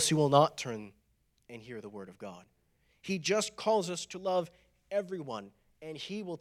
who will not turn and hear the word of God. He just calls us to love everyone, and He will